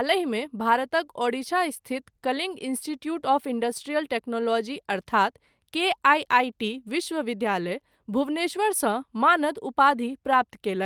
हालहि मे भारतक ओडिशा स्थित Kalinga Institute of Industrial Technology अर्थात केआईआईटी विश्वविद्यालय, भुवनेश्वरसँ मानद उपाधि प्राप्त कयलनि।